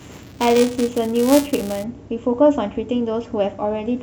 as list is a newer treatment we focus on treating those who have already